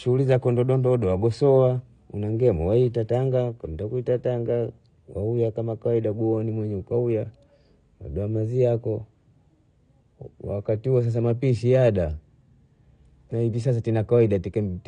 shughuli zako ndogo ndogo wagosoa una ngemo watanga kwenda kuita tanga wauia kama kawaida guoni mwenyewe kawia kagazia mazi yako wakati huo mapishi yada na hivi sasa kana kawaida tia